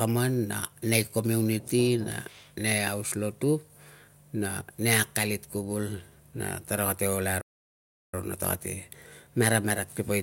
takaman na nei community na nei haus lotu na nei akalit kuvul na tara kate ol aro na taka te maramarak ti poi